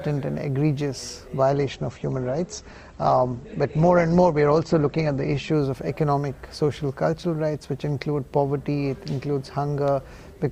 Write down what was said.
and egregious violation of human rights. Um, but more and more, we're also looking at the issues of economic, social, cultural rights, which include poverty, it includes hunger,